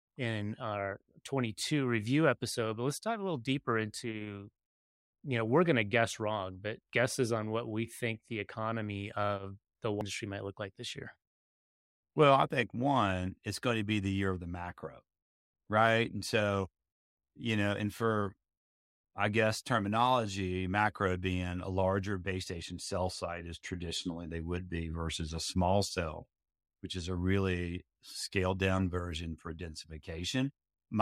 in our 22 review episode, but let's dive a little deeper into you know, we're going to guess wrong, but guesses on what we think the economy of the industry might look like this year. Well, I think one, it's going to be the year of the macro, right? And so, you know, and for I guess terminology, macro being a larger base station cell site is traditionally they would be versus a small cell, which is a really scaled down version for densification.